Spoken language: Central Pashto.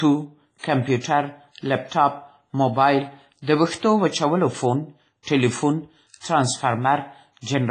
کمپیوټر، لپټاپ، موبایل، د وېښتو وچولو فون، ټلیفون، ترانسفرمر،